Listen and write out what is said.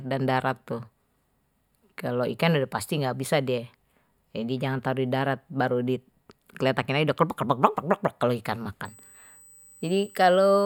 dan darat tuh kalau ikan sudah pasti enggak bisa die, jadi jangan taro didarat, baru digeletakkin aje udah kalo ikan mah, jadi kalo